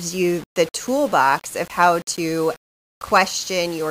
you the toolbox of how to question your